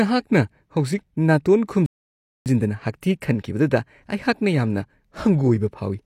ꯅꯍꯥꯛꯅ ꯍꯧꯖꯤꯛ ꯅꯥꯇꯣꯟ ꯈꯨꯝꯖꯤꯟꯗꯅ ꯍꯥꯛꯊꯤ ꯈꯟꯈꯤꯕꯗꯨꯗ ꯑꯩꯍꯥꯛꯅ ꯌꯥꯝꯅ ꯍꯪꯒꯣꯢꯕ ꯐꯥꯎꯋꯤ ꯫